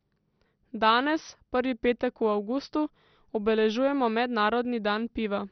Danes, prvi petek v avgustu, obeležujemo mednarodni dan piva.